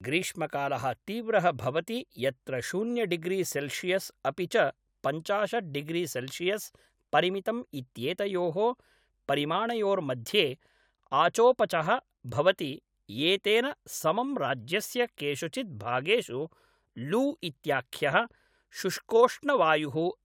ग्रीष्मकालः तीव्रः भवति यत्र शून्य डिग्रि सेल्शियस् अपि च पञ्चाशत् डिग्रि सेल्शियस् परिमितम् इत्येतयोः परिमाणयोर्मध्ये आचोपचः भवति, एतेन समं राज्यस्य केषुचित् भागेषु लू इत्याख्यः शुष्कोष्णवायुः